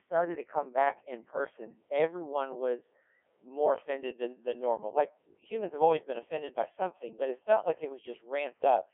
started to come back in person, everyone was more offended than than normal. Like humans have always been offended by something, but it felt like it was just ramped up.